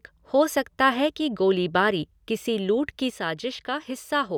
हो सकता है कि गोली बारी किसी लूट की साजिश का हिस्सा